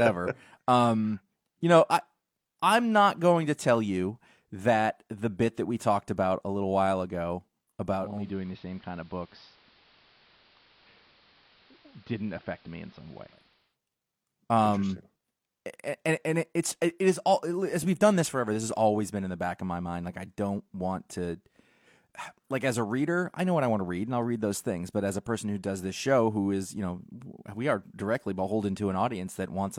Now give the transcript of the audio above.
whatever. um, you know, I I'm not going to tell you that the bit that we talked about a little while ago about only doing the same kind of books didn't affect me in some way. Um, and and it's it is all as we've done this forever. This has always been in the back of my mind. Like I don't want to, like as a reader, I know what I want to read, and I'll read those things. But as a person who does this show, who is you know, we are directly beholden to an audience that wants